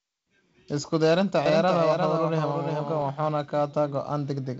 Isku diyaarinta ciyaarta, wuxuu aruuriyaa macluumaadka, wuxuuna qaataa go'aan degdeg ah.